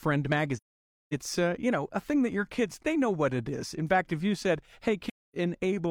Friend magazine. It's, uh, you know, a thing that your kids, they know what it is. In fact, if you said, hey, kids, enable